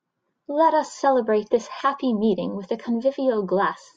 ‘Let us celebrate this happy meeting with a convivial glass,’